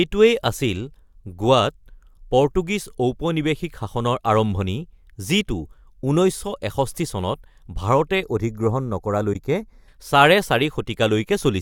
এইটোৱেই আছিল গোৱাত পৰ্তুগীজ ঔপনিৱেশিক শাসনৰ আৰম্ভণি যিটো ১৯৬১ চনত ভাৰতে অধিগ্ৰহণ নকৰালৈকে চাৰে চাৰি শতিকালৈকে